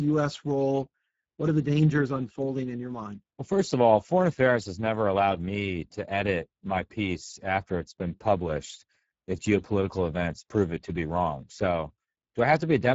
U.S. role? What are the dangers unfolding in your mind? Well, first of all, Foreign Affairs has never allowed me to edit my piece after it's been published if geopolitical events prove it to be wrong. So, do I have to be a